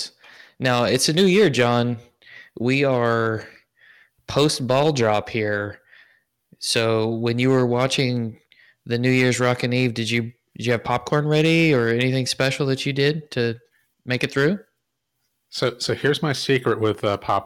Now, it's a new year, John. We are post ball drop here. So when you were watching the New Year's Rockin' Eve, did you did you have popcorn ready or anything special that you did to make it through? So so here's my secret with uh, popcorn.